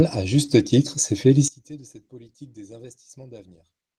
à juste titre, s’est félicité de cette politique des investissements d’avenir.